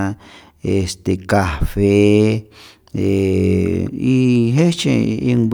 este café e yyyy jejtzye yänhpä